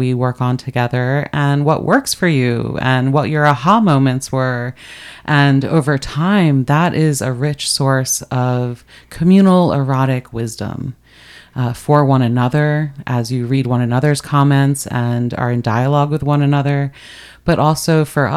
we work on together and what works for you and what your aha moments were and over time, that is a rich source of communal erotic wisdom. Uh, for one another, as you read one another's comments and are in dialogue with one another, but also for